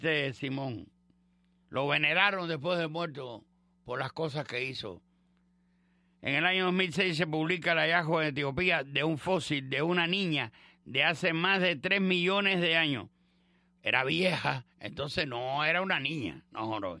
este Simón. Lo veneraron después de muerto por las cosas que hizo en el año 2006 se publica el hallazgo de Etiopía de un fósil de una niña de hace más de 3 millones de años. Era vieja, entonces no era una niña, no, no.